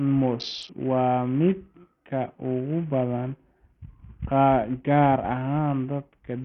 waa mid aad ugu badan, gaar ahaan dadka